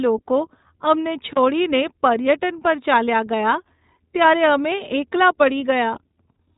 લોકો અમને છોડીને પર્યટન પર ચાલ્યાં ગયાં, ત્યારે અમે એકલા પડી ગયાં.